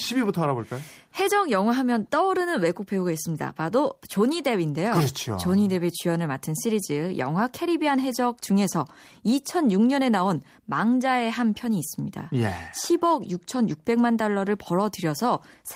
10위부터 알아볼까요? 해적 영화 하면 떠오르는 외국 배우가 있습니다. 바로 조니 뎁인데요. 그렇죠. 조니 뎁이 주연을 맡은 시리즈 영화 캐리비안 해적 중에서 2006년에 나온 망자의 한 편이 있습니다. 예. 10억 6,600만 달러를 벌어들여서